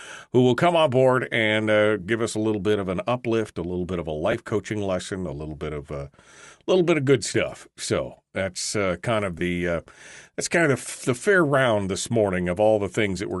who will come on board and uh, give us a little bit of an uplift, a little bit of a life coaching lesson, a little bit of a uh, little bit of good stuff. So that's uh, kind of the uh, that's kind of the, the, fair round this morning of all the things that we're